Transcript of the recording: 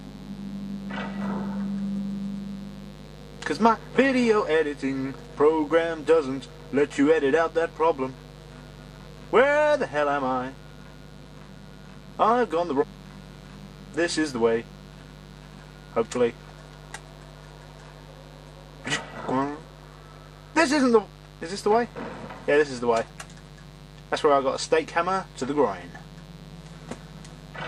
Cause my video editing program doesn't let you edit out that problem. Where the hell am I? I've gone the This is the way. Hopefully. This isn't the... Is this the way? Yeah, this is the way. That's where I got a steak hammer to the groin.